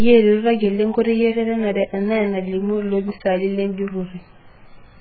ereto tayiolo nkoitoi eretenare, enaa enalimu ilopisaani lenjurore.